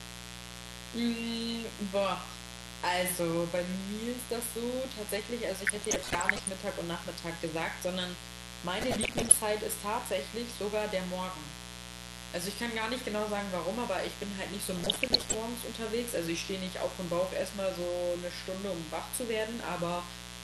Mm, boah, also bei mir ist das so tatsächlich, also ich hätte jetzt gar nicht Mittag und Nachmittag gesagt, sondern meine Lieblingszeit ist tatsächlich sogar der Morgen. Also ich kann gar nicht genau sagen, warum, aber ich bin halt nicht so muffelig morgens unterwegs. Also ich stehe nicht auf und brauche erstmal so eine Stunde, um wach zu werden, aber